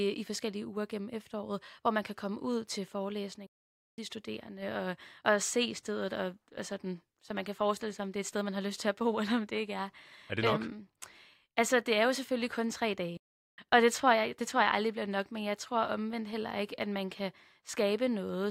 i forskellige uger gennem efteråret, hvor man kan komme ud til forelæsninger de studerende og, og se stedet og, og sådan så man kan forestille sig, om det er et sted, man har lyst til at bo, eller om det ikke er. Er det nok? Øhm, Altså, det er jo selvfølgelig kun tre dage. Og det tror, jeg, det tror jeg aldrig bliver nok, men jeg tror omvendt heller ikke, at man kan skabe noget,